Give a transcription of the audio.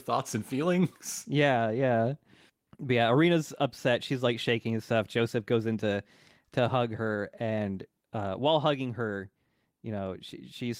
thoughts and feelings. Yeah, yeah. But yeah, Erina's upset. She's like shaking and stuff. Joseph goes in to, to hug her, and uh, while hugging her, you know, she, she's